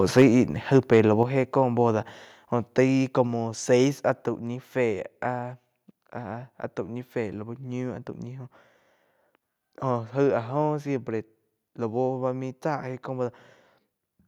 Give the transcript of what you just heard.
zaí ni jaí pero lau héh có boda jó taig como seis áh tau ñi fé áh-áh tau ñi fé lau ñiu taú ñi joh aíg áh joh siempre laú main tsá éh có boda